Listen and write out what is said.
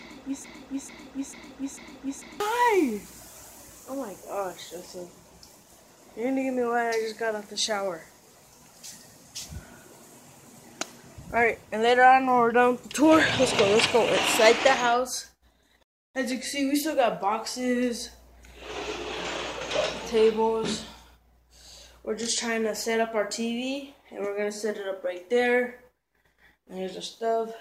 high. Oh my gosh, that's a, you're gonna give me why I just got off the shower. Alright, and later on when we're done with the tour, let's go, let's go inside the house. As you can see, we still got boxes, tables we're just trying to set up our TV and we're gonna set it up right there and here's our stuff